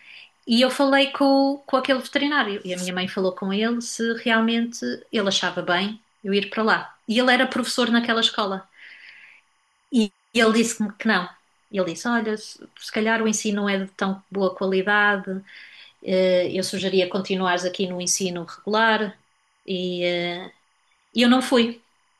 E eu falei com, com aquele veterinário e a minha mãe falou com ele se realmente ele achava bem eu ir para lá. E ele era professor naquela escola e ele disse-me que não. Ele disse: Olha, se se calhar o ensino não é de tão boa qualidade, eh, eu sugeria continuares aqui no ensino regular. E eh, e eu não fui.